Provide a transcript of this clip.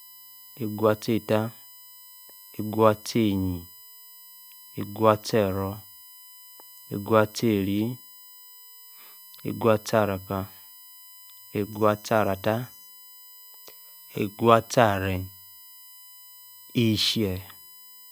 egu-atie atta, egu-atie eyie, egu-atie ero, egu-atie-e-rrie, Egu-atie-arra-pa egu-atie-arra-ta, egu-atie-anien. E-hie.